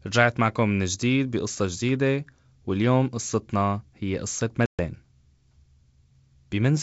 رجعت معكم من جديد بقصة جديدة واليوم قصتنا هي قصة مدلين بمنزل